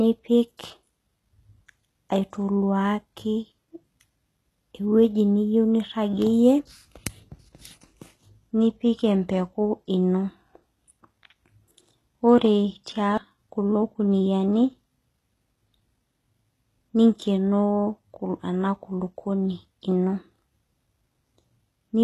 nipik aitoluaki ewueji niyieu nirragieyie, nipik empeku ino. Ore kulo kuniyiani, ningenoo ena kulukuoni ino.